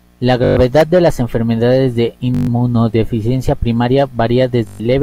La gravedad de las enfermedades de inmunodeficiencia primaria varía desde leve